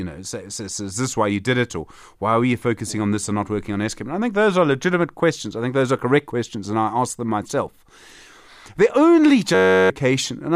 know, says, is this why you did it, or why were you focusing on this and not working on Eskom? And I think those are legitimate questions. I think those are correct questions, and I ask them myself. The only justification, and